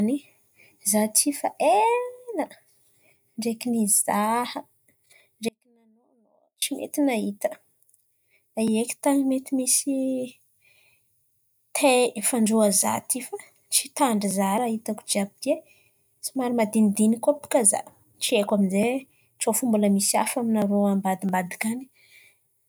izaho efa ela ndraiky nizàha ndraiky tsy nety nahita. Aia eky tany mety misy tailly fanjoa izaho ity fa tsy tandry izaho ràha hitako jiàby ity e. Somary madinidiniky koà bôkà izaho, tsy haiko amin'izay tsao mbola fo mbola misy hafa aminarô ambadimbadika any